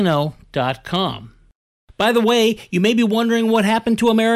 orleanscasino.com. By the way, you may be wondering what happened to America's